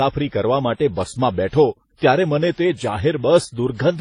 મુસાફરી કરવા માટે બસમાં બેઠો ત્યારે મને તે જાહેર બસ દુર્ગંધયુક્ત